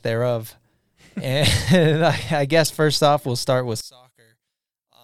thereof. and I guess first off, we'll start with soccer.